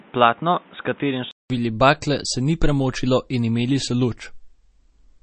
platno, s katerim so ovili bakle, se ni premočilo in imeli so luč.